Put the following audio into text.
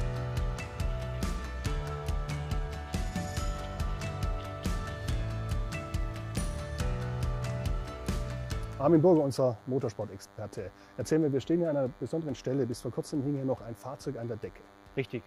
Armin Burger, unser Motorsportexperte. Erzähl mir, wir stehen hier an einer besonderen Stelle. Bis vor kurzem hing hier noch ein Fahrzeug an der Decke. Richtig,